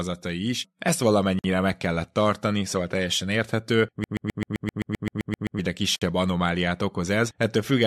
szavazatai is. Ezt valamennyire meg kellett tartani, szóval teljesen érthető, egyre kisebb anomáliát okoz ez. Ettől